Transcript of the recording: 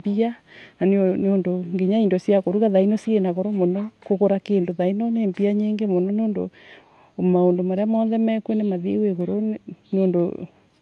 mbia. Na niundu nginya indo cia kuruga thaino ciana goro muno. Kugura kindu thaino ni mbia nyingi muno nundu maundu maria monthe nimathieu iguru niundu